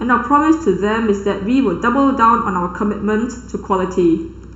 and our promise to them is that we will double down on our commitment to quality